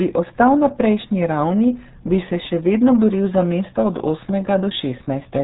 bi ostal na prejšnji ravni, bi se še vedno boril za mesta od osmega do šestnajstega.